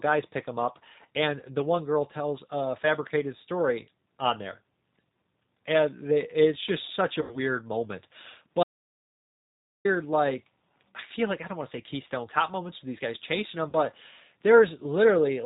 guys pick them up. And the one girl tells a fabricated story on there, and it's just such a weird moment. But weird like I feel like I don't want to say Keystone Cop moments with these guys chasing them, but there's literally